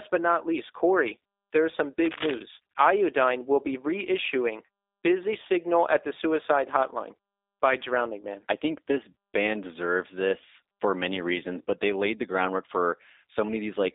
but not least, Cory, there's some big news. Iodine will be reissuing Busy Signal at the Suicide Hotline by Drowning Man. I think this band deserves this for many reasons, but they laid the groundwork for so many of these like